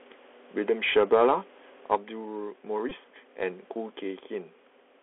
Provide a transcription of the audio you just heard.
William Shellabear Audra Morrice and Khoo Kay Hian